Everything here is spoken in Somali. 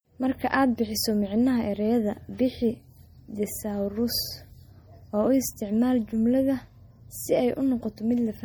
marka aad bixiso macnaha erayada, bixi thesaurus oo u isticmaal jumlad si ay u noqoto mid la